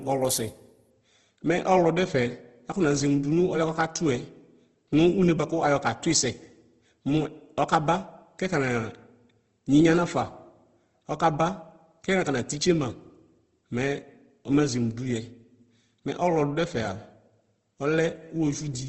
yanɔwlɔ sɛ mɛ ɛwlɔ dʋ ɛfɛ afɔ na zemʋ dʋnʋ ɔwlɛ kakatʋɛ nʋ ʋne bʋakʋ ayɔ katui sɛ mʋ ɔkaba kɛka na nyinya nafa ɔkaba kɛ naka tsitsema mɛ ɔmazemʋ duyɛ mɛ ɔwlɔ dʋɛtɛa ɔlɛ iwoviʋ di